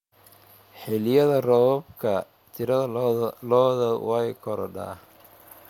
Xilliyada roobabka, tirada lo'du way korodhaa.